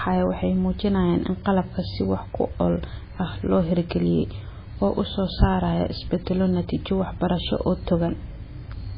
baxaya waxay muujinayaan in qalabka si wax ku ool ah loo hirgeliyay oo uu soo saarayo isbeddello natiijo waxbarasho oo togan.